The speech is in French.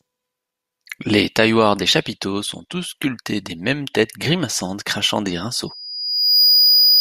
Les tailloirs des chapiteaux sont tous sculptés des mêmes têtes grimaçantes crachant des rinceaux.